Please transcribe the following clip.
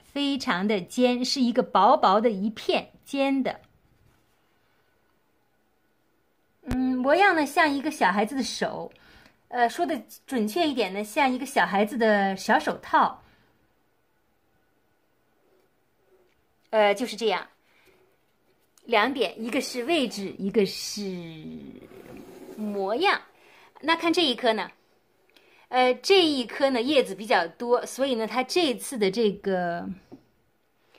非常的尖，是一个薄薄的一片尖的。嗯，模样呢像一个小孩子的手，呃，说的准确一点呢，像一个小孩子的小手套。呃，就是这样。两点，一个是位置，一个是模样。那看这一颗呢？呃，这一颗呢叶子比较多，所以呢它这次的这个